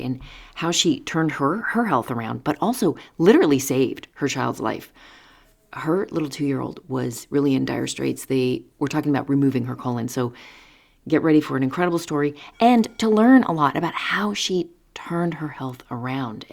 and how she turned her her health around, but also literally saved her child's life. Her little two year old was really in dire straits. They were talking about removing her colon, so get ready for an incredible story and to learn a lot about how she turned her health around.